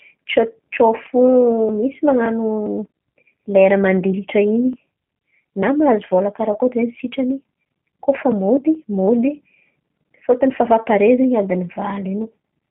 tsao tsao fo misy man̈ano lera mandilatra iny na mahazo vola karakôry zen̈y sitrany koa fa mody mody. Fôtony efa pare zen̈y adiny valo io